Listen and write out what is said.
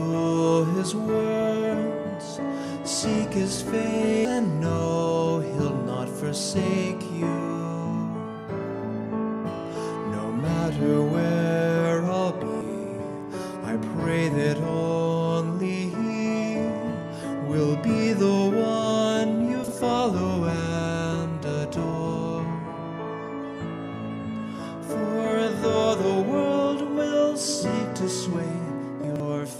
to his words, seek his face, and know he'll not forsake you. No matter where I'll be, I pray that only he will be the one you follow after. For though the world will seek to sway your